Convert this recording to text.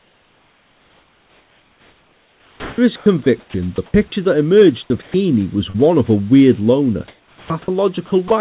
After his conviction, the picture that emerged of Heaney was one of a weird loner, a pathological